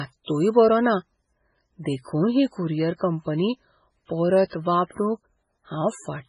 मात्तूय बरो ना, देखून ही कुरियर कंपनी परत वापरूंक हांव